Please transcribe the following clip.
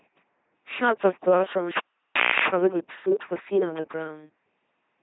shards of glass from a covered with soot were seen on the ground